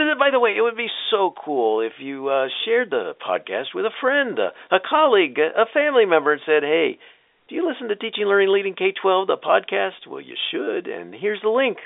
uh, by the way, it would be so cool if you uh, shared the podcast with a friend, uh, a colleague, a family member, and said, hey, do you listen to Teaching, Learning, Leading K 12, the podcast? Well, you should. And here's the link.